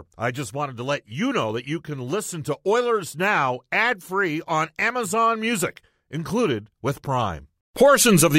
I just wanted to let you know that you can listen to Oilers Now ad free on Amazon Music, included with Prime. Portions of the